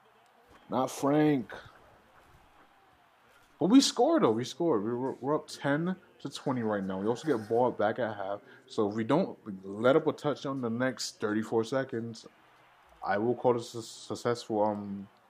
Not Frank. But we scored, though. We scored. We were, we're up 10 to 20 right now. We also get ball back at half. So if we don't let up a touchdown in the next 34 seconds, I will call this a successful um,